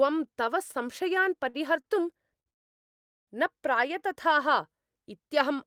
त्वं तव संशयान् परिहर्तुं न प्रायतथाः इत्यहम्